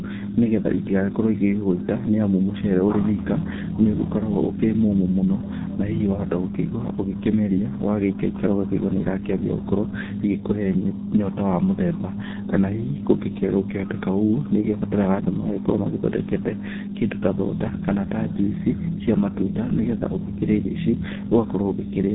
nĩgetha iti gagĩkorwo igĩgũita, nĩ amu mũcere ũrĩ wika nĩ ũgĩkoragwo ũkĩrĩ mũmũ mũno na hihi wahota gũkĩigua ũgĩkĩmeria ugagĩikaikara ũgakĩigua nĩ irakĩambia gũkorwo igĩkuhe nyota wa mũthemba, kana hihi kũngĩaga gũkĩhoteka ũguo, nĩ ũbataraga andũ magagĩkorwo magĩthondekete kĩndũ ta thonda kana ta njuici cia matunda, nĩgetha ũgĩkĩria irio ici ũgakorwo